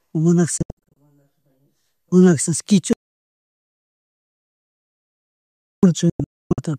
Mamakajash, manakashash kichush poncho ima, imatapish.